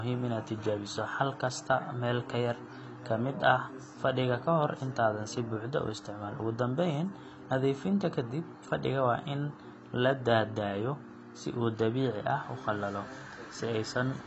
muhiim inaad tijaabiso xal kasta meel yar ka mid ah fadhiga ka hor intaadan si buuxda u isticmaalin. Ugu dambeyn, nadiifinta kadib, fadhiga waa in la daa daayo si uu si dabiici ah u qalalo, si aysan